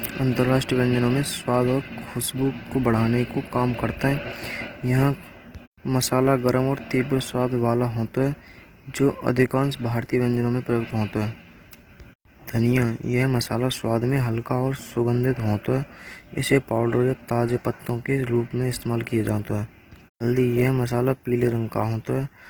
अंतरराष्ट्रीय व्यंजनों में स्वागत खुशबू को बढ़ाने को काम करता है। यहां मसाला गरम और स्वाद वाला होता है। जो अधिकांश भारतीय व्यंजनों में प्रयुक्त होता है। धनिया, ये मसाला स्वाद में हल्का और सुगंधित हो, तो इसे पाउडर ताज़े बंडों के रूप में इस्तेमाल किये जाते हैं। जल्दी यह मसाला प्ले रंग पाय